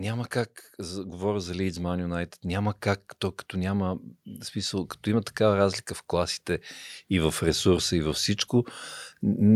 няма как, за, говоря за Leeds Man United, няма как, то като няма смисъл, като има такава разлика в класите и в ресурса и във всичко, не,